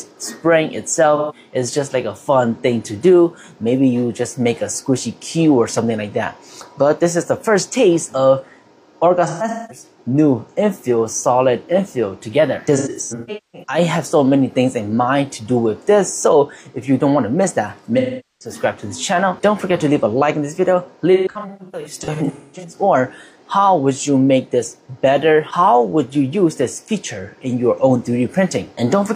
spring itself. It's just like a fun thing to do. Maybe you just make a squishy cue or something like that. But this is the first taste of Orca Slicer's new infill, solid infill together. This is amazing. I have so many things in mind to do with this. So if you don't want to miss that, make subscribe to this channel. Don't forget to leave a like in this video. Leave a comment down below if you still have any questions or how would you make this better? How would you use this feature in your own 3D printing? And don't